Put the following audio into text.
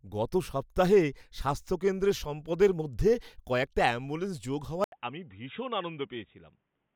গত সপ্তাহে স্বাস্থ্যকেন্দ্রের সম্পদের মধ্যে কয়েকটা অ্যাম্বুলেন্স যোগ হওয়ায় আমি ভীষণ আনন্দ পেয়েছিলাম।